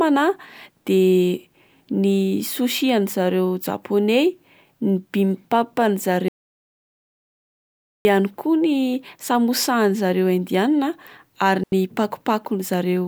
a de: ny sushi an'zareo Japonay, ny bimbap an'zareo ihany koa ny samosa an'zareo Indianina a, ary ny pakopakon'zareo